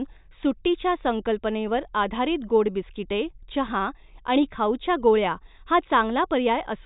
सुट्टीच्या संकल्पनेवर आधारित गोड बिस्किटे, चहा आणि खाऊच्या गोळ्या हा चांगला पर्याय असू